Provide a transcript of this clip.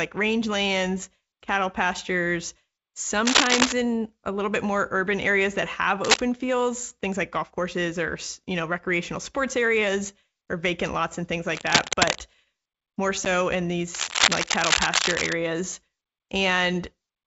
like rangelands, cattle pastures, sometimes in a little bit more urban areas that have open fields, things like golf courses or, you know, recreational sports areas or vacant lots and things like that, but more so in these like cattle pasture areas. And